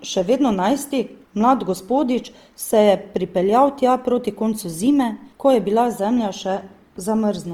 še vedno najstnik, mlad gospodič, se je pripeljal tja proti koncu zime, ko je bila zemlja še zamrznjena.